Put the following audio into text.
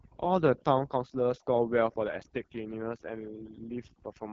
all the town scored well for the estate cleanliness and lift